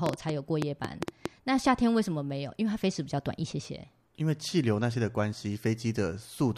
候才有过夜班。那夏天为什么没有？因为它飞时比较短一些些。因为气流那些的关系，飞机的速